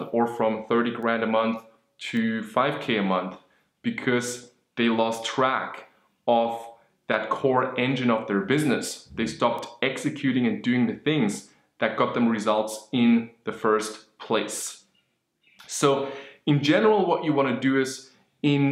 or from 30 grand a month to 5K a month because they lost track of that core engine of their business. They stopped executing and doing the things that got them results in the first place. So in general, what you wanna do is in